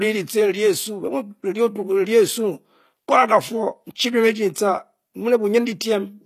ne ji nchi bem e ji ntah le bo iyen letem